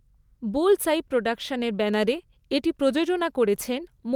bullseye প্রোডাকশনের ব্যানারে এটি প্রযোজনা করেছেন